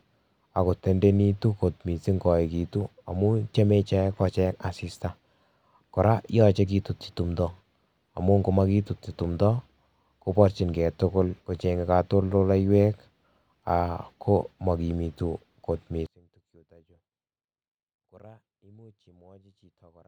akotendenitu kot mising koekitu amun tyemei ichek kocheng asista kora yochei ketutchi tumdo amun ngomakitutchi tumdo koborchingei tugul kochenyei katoldoleiwek ko makimitu kot mising tukuchuto chu kora muuch imwachi chito